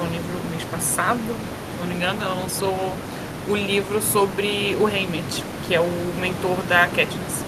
um livro mês passado, se eu não me engano. Ela lançou o livro sobre o Haymitch, que é o mentor da Katniss.